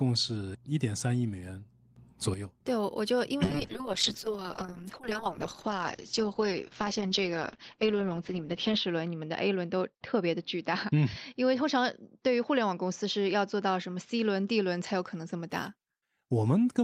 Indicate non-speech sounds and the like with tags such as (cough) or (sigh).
共是一点三亿美元。左右对，我就因为 (clears throat) 如果是做嗯互联网的话，就会发现这个 A 轮融资，你们的天使轮、你们的 A 轮都特别的巨大。嗯，(laughs) 因为通常对于互联网公司是要做到什么 C 轮、D 轮才有可能这么大。我们跟